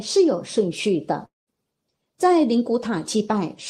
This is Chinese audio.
是有顺序的，在灵骨塔祭拜